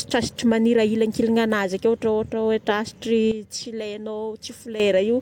asitrasitra magniry ahilankilananazy akeo ohatraohatra hoe tasitry tsy ilaignao, tsy flera io.